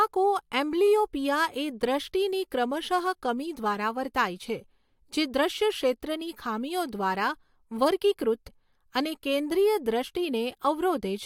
amblyopia એ દ્રષ્ટિની ક્રમશઃ કમી દ્વારા વર્તાય છે, જે દ્રશ્ય ક્ષેત્રની ખામીઓ દ્વારા વર્ગીકૃત અને કેન્દ્રીય દ્રષ્ટિને અવરોધે